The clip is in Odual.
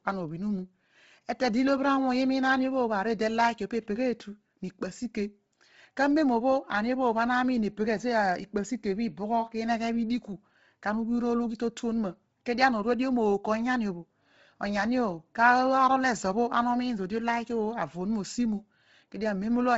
urool ughi to tu onama ona orue dio mooko onyana bho, onyani bho karol ozo b ana umiin zodi uziki bho avo onuma osi mu den amam